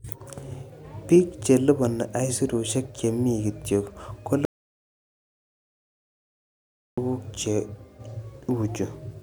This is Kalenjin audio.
Bik che liponi aisurusiek chemi kityok, koliponi tuguk che uchu,"